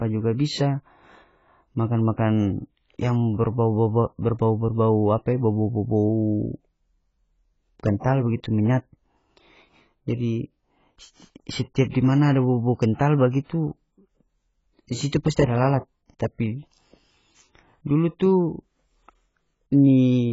juga bisa makan makanan yang berbau berbau berbau berbau kantal begitu menyat jadi setiap di mana ada bobou kental bagitu di situ pasti ada lalat tapi dulu tu ini